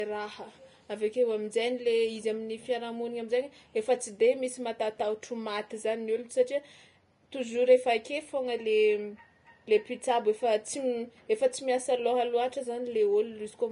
raha, avy akeo amin-jainy le izy amin'ny fiarahamonigna amin-jay efa tsy de misy matatahotra ho maty zany ny olo satria toujours efa ake foagna le le mpitsabo efa tsy m- efa tsy miasa lôha loatra zany le olo izy kôa